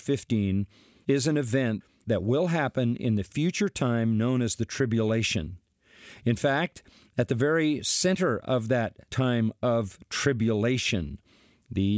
15 is an event that will happen in the future time known as the tribulation. In fact, at the very center of that time of tribulation, the